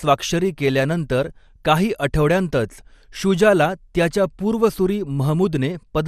स्वाक्षरी केल्यानंतर काही आठवड्यांतच शुजाला त्याचा पूर्वसुरी महमूदने